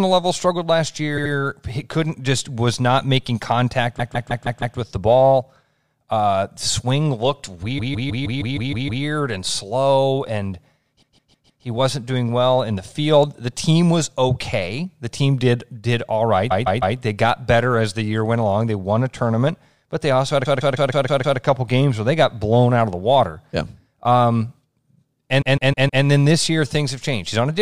level struggled last year. He couldn't just was not making contact with the ball. Uh, swing looked weird and slow, and he wasn't doing well in the field. The team was okay. The team did did all right. They got better as the year went along. They won a tournament but they also had a couple games where they got blown out of the water. Yeah. Um, and then this year things have changed. He's on a